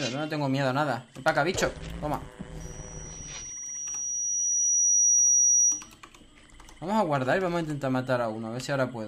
Yo no tengo miedo a nada Ven para bicho Toma Vamos a guardar y vamos a intentar matar a uno A ver si ahora puedo